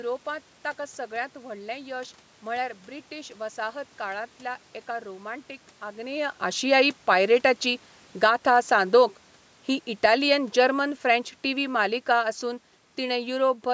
युरोपांत ताका सगळ्यांत व्हडलें यश म्हळ्यार ब्रिटीश वसाहतकाळांतल्या एका रोमान्टिक आग्नेय आशियाई पायरेटाची गाथा सांदोकन ही इटालियन जर्मन फ्रेंच टीव्ही मालिका आसून तिणें युरोपभर